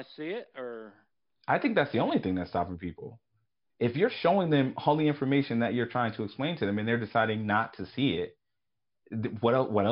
to see it, or I think that's the only thing that's stopping people. If you're showing them all the information that you're trying to explain to them, and they're deciding not to see it, what what